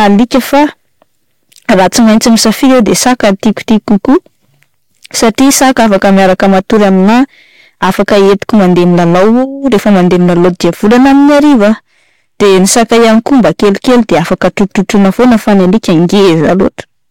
alika fa raha tsy maintsy misafidy ah de saka no tikotiko kokoa satria saka afaka miaraka matory aminah, afaka entiko mandeha milalao rehefa mandeha milalao diavolana amin'ny hariva aho, de ny saka ihany ko mba kelikely de afaka trotrotroina foana fa ny alika ngeza loatra.